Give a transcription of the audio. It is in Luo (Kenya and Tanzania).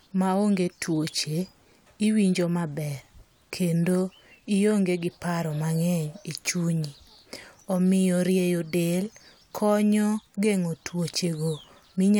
maonge tuoche, iwinjo maber. Kendo ionge gi paro mang'eny e chunyi. Omiyo rieyo del konyo geng'o twoche go